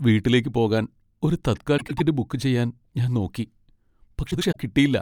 വീട്ടിലേക്ക് പോകാൻ ഒരു തത്കാൽ ടിക്കറ്റ് ബുക്ക് ചെയ്യാൻ ഞാൻ നോക്കി, പക്ഷെ അത് കിട്ടീല്ല.